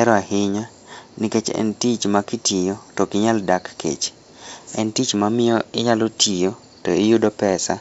ahinya, nikech en tich makitiyo tokinyal dak kech, en tich mamiyo inyalotiyo to iyudo pesa